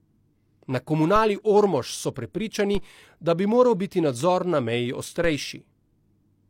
Na Komunali Ormož so prepričani, da bi moral biti nadzor na meji ostrejši.